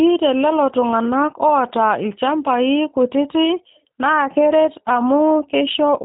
sii telelo tung'anak oota ilchambai kutiti naa keret amuu keisho